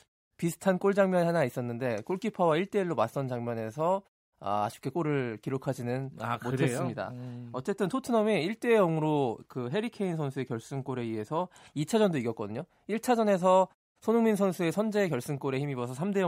비슷한 골 장면 하나 있었는데 골키퍼와 1대1로 맞선 장면에서 아, 쉽게 골을 기록하지는 아, 못했습니다. 음. 어쨌든 토트넘이 1대 0으로 그 해리케인 선수의 결승골에 의해서 2차전도 이겼거든요. 1차전에서 손흥민 선수의 선제 결승골에 힘입어서 3대